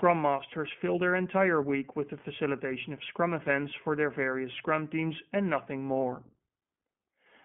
Scrum Masters fill their entire week with the facilitation of Scrum events for their various Scrum teams and nothing more.